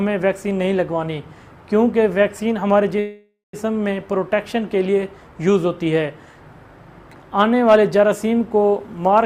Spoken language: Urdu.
ہمیں ویکسین نہیں لگوانی کیونکہ ویکسین ہمارے جسم میں پروٹیکشن کے لیے یوز ہوتی ہے آنے والے جراثیم کو مار